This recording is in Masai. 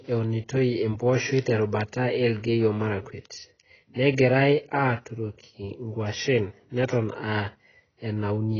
eunitoi empooshoi te rubata e Elgeiyo Marakwet, negirai aaturoki nguashen neton aa enaunieki.